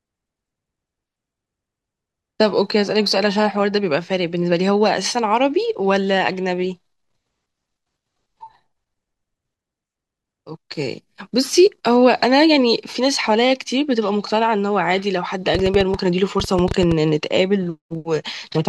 طب اوكي هسألك سؤال عشان الحوار ده بيبقى فارق بالنسبة لي هو اساسا عربي ولا اجنبي اوكي بصي هو انا يعني في ناس حواليا كتير بتبقى مقتنعة ان هو عادي لو حد اجنبي انا ممكن اديله فرصة وممكن نتقابل